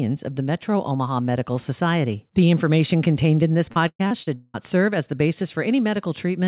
of the Metro Omaha Medical Society. The information contained in this podcast should not serve as the basis for any medical treatment